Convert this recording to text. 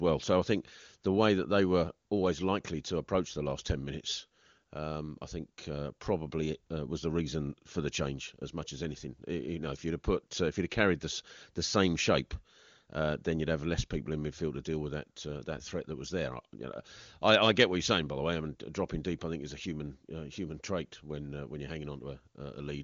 well. So I think the way that they were always likely to approach the last ten minutes um, I think uh, probably uh, was the reason for the change as much as anything. You know, if you'd have put, uh, if you'd have carried this the same shape, uh, then you'd have less people in midfield to deal with that uh, that threat that was there. I, you know, I, I, get what you're saying, by the way. I mean, dropping deep, I think, is a human uh, human trait when when you're hanging on to a, a lead,